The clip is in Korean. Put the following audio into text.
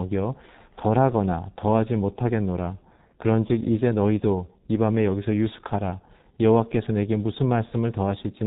어겨 덜하거나 더하지 못하겠노라 그런즉 이제 너희도 이 밤에 여기서 유숙하라 여호와께서 내게 무슨 말씀을 더하실지는